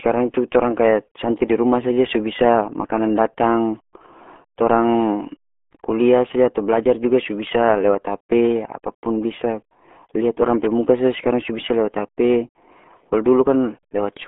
skarang itu torang kaya santai di ruma saja so bisa makanan datang torang kulia saja atau belajar juga su bisa lewat hp apapun bisa liat orang pe muka saja skarang so bisa lewat hp kalu dulu kan lewat